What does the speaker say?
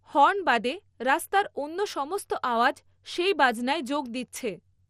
Horn বাদে রাস্তার অন্য সমস্ত আওয়াজ সেই বাজনায় যোগ দিচ্ছে।